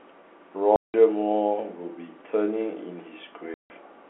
Roger Moore would be turning in his grave